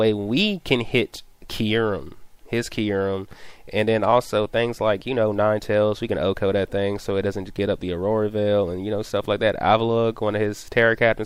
way we can hit Kyurem his Kyurem, and then also things like, you know, Ninetales, we can OHKO that thing so it doesn't get up the Aurora Veil and, you know, stuff like that. Avalugg, one of his Tera Captains,